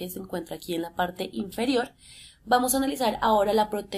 que se encuentra aquí en la parte inferior, vamos a analizar ahora la proteína